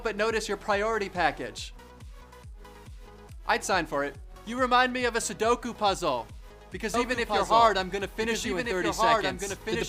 but notice your priority package. I'd sign for it. You remind me of a Sudoku puzzle. Because even if you're hard, I'm gonna finish you in 30 seconds. Did the